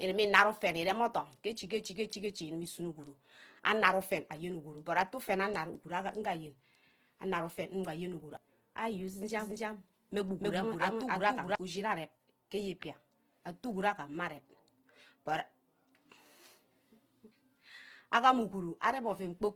irimi inara ufen urem othon ke ichi ichi ukume isono uguru but atte ufen anari uguru nga yen anad ufen nga ayrn uguru a use njan mme be uguru ame atte uguru agam uchid arep ke ipa atu uguru agam mma arep but agam uguru arep ouen kpor